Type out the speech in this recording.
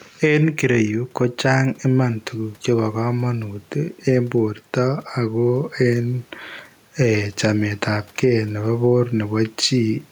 En kireyu kochang iman tuguk chebo komonut ii en borto ako en chametab kee nebo bor nebo chi